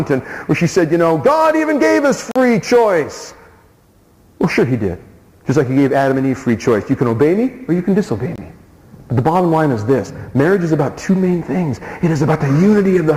where she said, you know, God even gave us free choice. Well, sure he did. Just like he gave Adam and Eve free choice. You can obey me or you can disobey me. But the bottom line is this. Marriage is about two main things. It is about the unity of the